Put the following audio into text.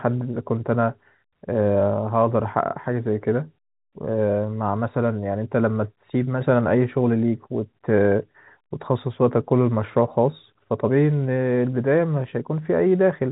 احدد اذا كنت انا آه، هقدر احقق حاجة زي كده آه، مع مثلا يعني انت لما تسيب مثلا اي شغل ليك وت... وتخصص وقتك كله لمشروع خاص فطبيعي ان البداية مش هيكون في اي داخل